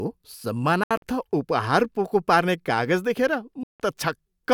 सम्मानार्थ उपहार पोको पार्ने कागज देखेर म त छक्क